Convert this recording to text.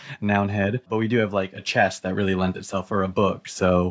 noun head, but we do have like a chest that really lends itself or a book. So,